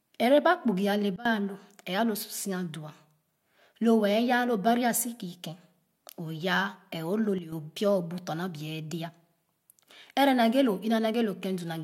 ɛrɛ ba kpugi ale ba alo e alo su sia dua lo wɛɛ yaa lo ban a si kii ken o yaa lɛɛ lo nee pya o bue tɔ̄ naa bi ken du naghe